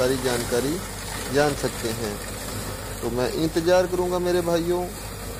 सारी जानकारी जान सकते हैं तो मैं इंतज़ार करूंगा मेरे भाइयों